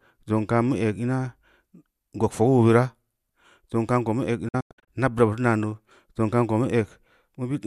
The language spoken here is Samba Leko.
zong kam mu eg ina gog fogeu be bira, zong kanu mu eg ina gog fogeu be bira, zong kam noo, zong kam ko mu eg bid,